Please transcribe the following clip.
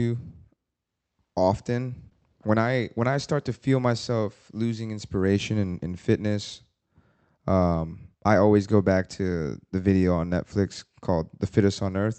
often when I when I start to feel myself losing inspiration in, in fitness. Um, I always go back to the video on Netflix called "The Fittest on Earth."